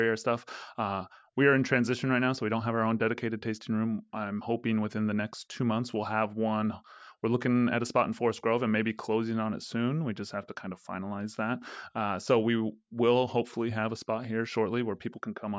our stuff. Uh, we are in transition right now, so we don't have our own dedicated tasting room. I'm hoping within the next two months we'll have one. We're looking at a spot in Forest Grove and maybe closing on it soon. We just have to kind of finalize that. Uh, so we will hopefully have a spot here shortly where people can come on